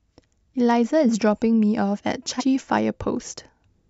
Eliza is dropping me off at Chai Chee Fire Post